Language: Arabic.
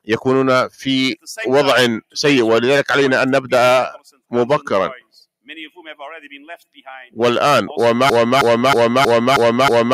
يكونون في وضع سيء ولذلك علينا أن نبدأ مبكرا والآن ومع